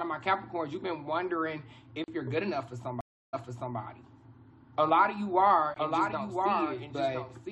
of my Capricorns, you've been wondering if you're good enough for somebody. A lot of you are and just don't see it, but